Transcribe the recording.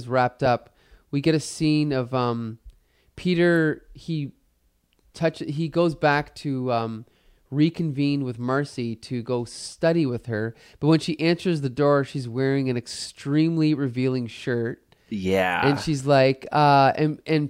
wrapped up, we get a scene of um, Peter he touch he goes back to um, reconvene with Marcy to go study with her. But when she answers the door, she's wearing an extremely revealing shirt. Yeah. And she's like, uh, and and